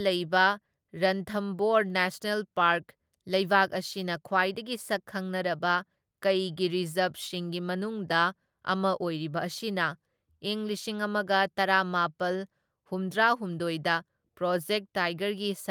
ꯂꯩꯕ Ranthambore national park, ꯂꯩꯕꯥꯛ ꯑꯁꯤꯗ ꯈ꯭ꯋꯥꯏꯗꯒꯤ ꯁꯛ ꯈꯪꯅꯔꯕ ꯀꯩꯒꯤ ꯔꯤꯖꯔꯕꯁꯤꯡꯒꯤ ꯃꯅꯨꯡꯗ ꯑꯃ ꯑꯣꯏꯔꯤꯕ ꯑꯁꯤꯅ ꯢꯪ ꯂꯤꯁꯤꯡ ꯑꯃꯒ ꯇꯔꯥꯃꯥꯄꯜ ꯍꯨꯝꯗ꯭ꯔꯥ ꯍꯨꯝꯗꯣꯢꯗ ꯄ꯭ꯔꯣꯖꯦꯛ ꯇꯥꯏꯒꯔꯒꯤ